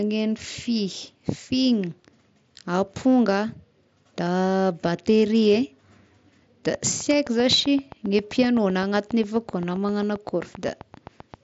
fihy: fihigna, aponga, da batery eh, da sy aiko za sy ny piano na anatigny avao koa na magnana kôry fa da